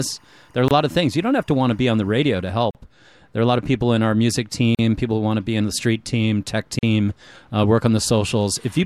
us, there are a lot of things. You don't have to want to be on the radio to help. There are a lot of people in our music team, people who want to be in the street team, tech team, uh, work on the socials. If you